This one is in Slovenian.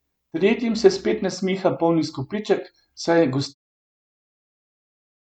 Tretjim se spet nasmiha poln izkupiček, saj gostijo Kranjčane.